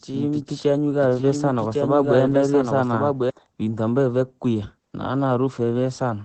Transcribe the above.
Mpichi, mpichi mpichi anua via sana kwasababu yeenda ria sana, vintu ambavyo vyakuiya, na na arufu ya viasana.